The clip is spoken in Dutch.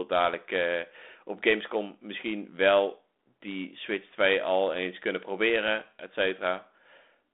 dadelijk eh, op Gamescom misschien wel die Switch 2 al eens kunnen proberen, et cetera.